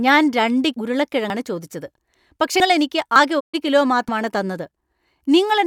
ഞാൻ രണ്ട് ഉരുളക്കിഴങ്ങാണ് ചോദിച്ചത്, പക്ഷേ നിങ്ങൾ എനിക്ക് ആകെ കിലോ മാത്രമാണ് തന്നത്! നിങ്ങൾ